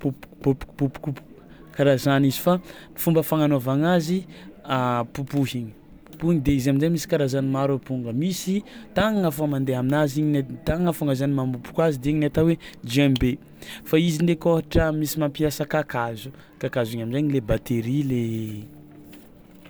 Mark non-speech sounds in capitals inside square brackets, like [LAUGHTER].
popokopopokopopoko karaha zany izy fa fomba fagnanaovagna azy [HESITATION] popohiny popohiny de izy amin-jay misy karazany maro amponga, misy tàgnana fao mandeha aminazy igny na- tàgnana foagna zany mamopoko azy de igny ny atao hoe djembé fa izy ndraiky koa ôhatra misy mampiasa kakazo, kakazo igny am'zay le batery le